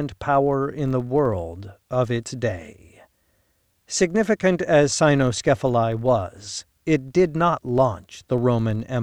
power in the world of its day. Significant as Cynoscephalae was, it did not launch the Roman